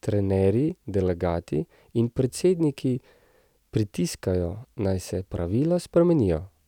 Trenerji, delegati in predsedniki pritiskajo, naj se pravila spremenijo.